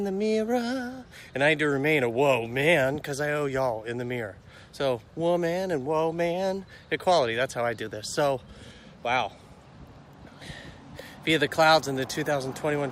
the mirror. And I need to remain a whoa man because I owe y'all in the mirror. So whoa man and whoa man, equality, that's how I do this. So, wow. Via the clouds and the 2021